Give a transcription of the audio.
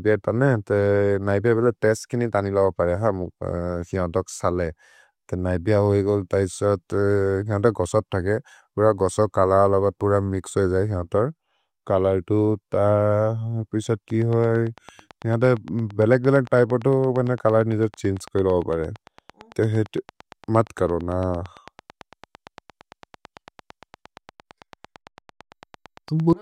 नैपिअ तन्ने, ते नैपिअ बुले तेस्त् किनि थनि लब परे, हिमन्तक् सले, ते नैपिअ होइ गोल् तैसत्, हिमन्त घोसोदे थके। पुर घोसोदे, कलल्, अबत् पुर मिक्स् होइ जै हिमन्तर्, चोलोर् तु थ, अबिसत् कि होइ, हिमन्त बलक् बलक् त्य्पे होतु, बन्न चोलोर् निध छन्गे कोइ लब परे, ते हेतु मत् करो न।